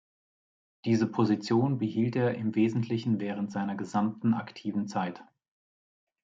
Diese Position behielt er im Wesentlichen während seiner gesamten aktiven Zeit.